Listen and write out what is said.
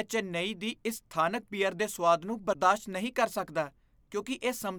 ਚੇਨੱਈ ਦੀ ਇਸ ਸਥਾਨਕ ਬੀਅਰ ਦੇ ਸੁਆਦ ਨੂੰ ਬਰਦਾਸ਼ਤ ਨਹੀਂ ਕਰ ਸਕਦਾ ਕਿਉਂਕਿ ਇਹ ਸਮਤਲ